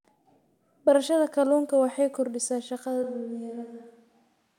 Beerashada kalluunka waxay kordhisaa shaqada dhalinyarada.